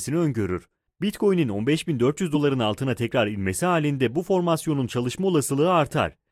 öngörür. Bitcoin'in 15.400 doların altına tekrar inmesi halinde bu formasyonun çalışma olasılığı artar.